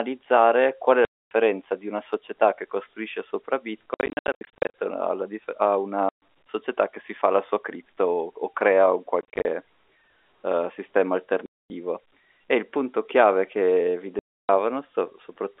analizzare qual è la differenza di una società che costruisce sopra Bitcoin rispetto alla a una società che si fa la sua cripto o, o crea un qualche uh, sistema alternativo. E il punto chiave che evidenziavano, so-